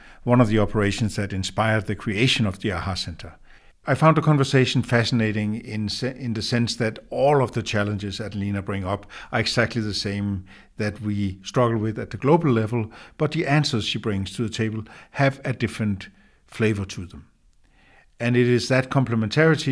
one of the operations that inspired the creation of the AHA Center. I found the conversation fascinating in, se- in the sense that all of the challenges that Lena bring up are exactly the same that we struggle with at the global level, but the answers she brings to the table have a different flavor to them. And it is that complementarity